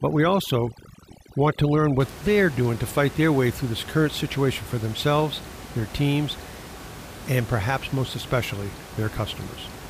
but we also want to learn what they're doing to fight their way through this current situation for themselves, their teams, and perhaps most especially their customers.